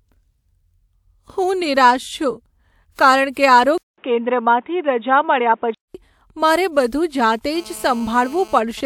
હું નિરાશ છું કારણ કે આરોગ્ય કેન્દ્રમાંથી રજા મળ્યા પછી મારે બધું જાતે જ સંભાળવું પડશે.